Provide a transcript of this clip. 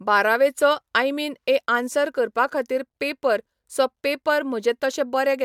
बारावेचो I mean a answer करपा खातीर paper so paper म्हजे तशे बरे